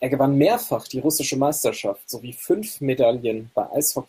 Er gewann mehrfach die russische Meisterschaft sowie fünf Medaillen bei